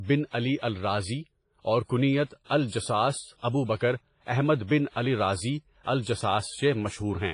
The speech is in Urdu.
بن على الرازى اوركنيت الجصاص ابوبكراحمد بن على الرازى الجصاص سے مشہور ہیں.